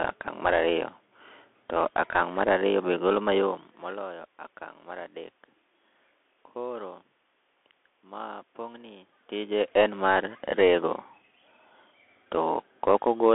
akang' marariyo. To akang' marariyo be golo mayom moloyo akang' maradek. Koro ma pong'ni tije en mar rego, to kokogoleo